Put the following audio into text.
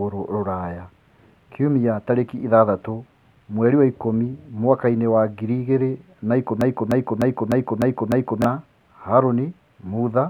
magũrũ Ruraya Kiumia tarĩ ki ithathatũ mweri wa ikũmi mwakainĩ wa ngiri igĩ rĩ na ikũmi Harũni, Mutha,